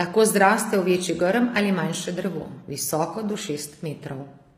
Lahko zraste v večji grm ali manjše drevo, visoko do šest metrov.